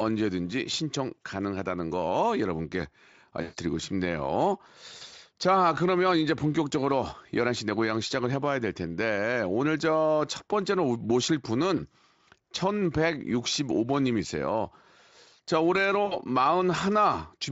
언제든지 신청 가능하다는 거 여러분께 알려드리고 싶네요. 자, 그러면 이제 본격적으로 11시 내 고향 시작을 해봐야 될 텐데, 오늘 저 첫 번째로 모실 분은 1165번님이세요. 자, 올해로 41